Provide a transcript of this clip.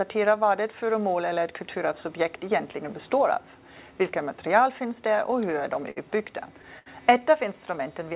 konstatera vad ett föremål eller ett kulturarvsobjekt egentligen består av. Vilka material finns där och hur är de uppbyggda? Ett av instrumenten vi